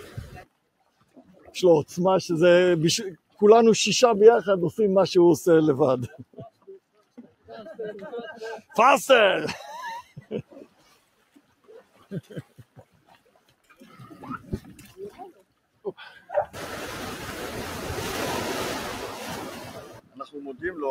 יש לו עוצמה שזה, בש... כולנו שישה ביחד עושים מה שהוא עושה לבד. פאסר! אנחנו מודים לו